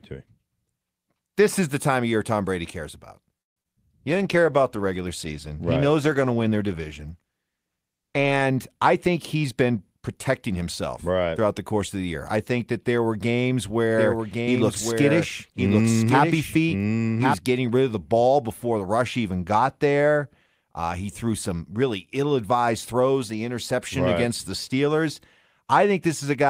it to me. This is the time of year Tom Brady cares about. He doesn't care about the regular season. Right. He knows they're going to win their division. And I think he's been protecting himself right. throughout the course of the year. I think that there were games where he looked skittish, mm. happy feet. He was getting rid of the ball before the rush even got there. Uh, he threw some really ill advised throws, the interception right. against the Steelers. I think this is a guy